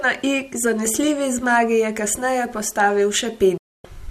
na i k zanesljivi zmagi je kasneje postavil še Pedro.